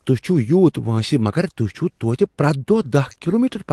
تو٘ہۍ چھِو یوٗت وٲنسہ مگر تو٘ہۍ چھوتوتہِ پرٛیتھ دۄہ دہَ کلومیٹر